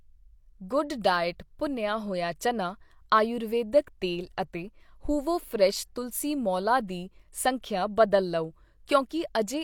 good diet ਭੁੰਨਿਆ ਹੋਇਆ ਚਨਾ ਆਯੁਰਵੈਦਿਕ ਤੇਲ ਅਤੇ ਹੂਵੋ ਫਰੈਸ਼ ਤੁਲਸੀ ਮੋਲਾ ਦੀ ਸੰਖਿਆ ਬਦਲ ਲਉ ਕਿਉਂਕਿ ਅਜੇ